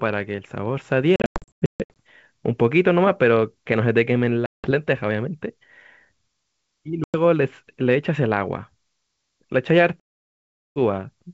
para que el sabor se adhiera, ¿cachai? Un poquito nomás, pero que no se te quemen lentejas, obviamente. Y luego les, le echas el agua. Le echas harta suba.